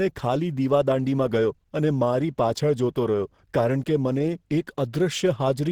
ખાલી દીવાદાંડીમાં ગયો અને મારી પાછળ જોતો રહ્યો કારણ કે મને એક અદૃશ્ય હાજરીનો